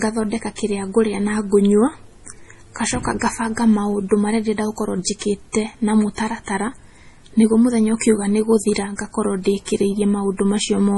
ngathondeka kĩrĩa ngũrĩa na ngũnyua, ngacoka ngabanga maũndũ marĩa ngwenda gũkorwo njĩkĩte na mũtaratara, nĩguo mũthenya ũkiuga nĩ gũthira, ngakorwo ndĩkĩrĩirie maũndũ macio